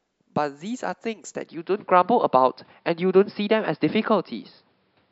but these are things that you don't grumble about and you don't see them as difficulties